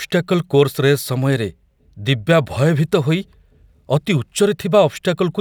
obstacle course race ସମୟରେ ଦିବ୍ୟା ଭୟଭୀତ ହୋଇ ଅତି ଉଚ୍ଚରେ ଥିବା ଅବ୍‌ସ୍ଟାକଲ୍‌କୁ